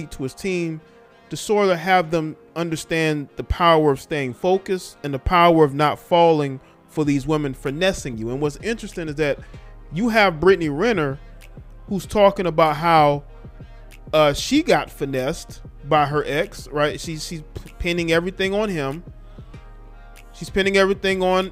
to his team to sort of have them understand the power of staying focused and the power of not falling for these women finessing you. And what's interesting is that you have Brittany Renner who's talking about how uh, she got finessed by her ex, right? She, she's pinning everything on him. She's pinning everything on